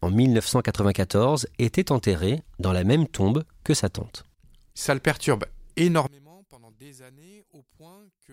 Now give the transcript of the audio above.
en 1994, était enterré dans la même tombe que sa tante. Ça le perturbe énormément pendant des années, au point que